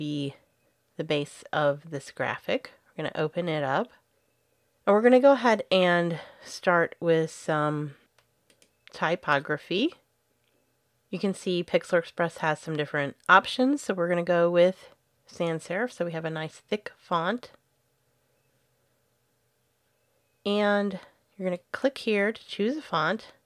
be the base of this graphic. We're going to open it up. And we're going to go ahead and start with some typography. You can see Pixlr Express has some different options, so we're going to go with sans serif, so we have a nice thick font. And you're going to click here to choose a font.